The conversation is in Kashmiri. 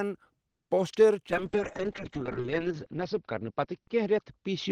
پوسٹییر چیمبرٕ اِنٹراکیوُلر لینس نصب كرنہٕ پتہٕ كینہہ ریتھ پی سی